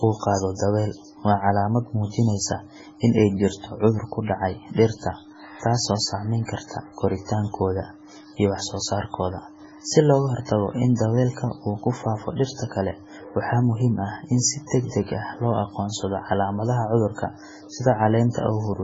uu qaado daweel waa calaamad muujinaysa in ay jirto cudur ku dhacay dhirta taasoo saameyn karta koritaankooda iyo wax-soo-saarkooda si looga hortago in daweelka uu ku faafo dhirta kale waxaa muhiim ah in si degdeg ah loo aqoonsado calaamadaha cudurka sida caleenta oo